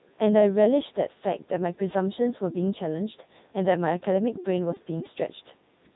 and I relished that fact that my presumptions were being challenged and that my academic brain was being stretched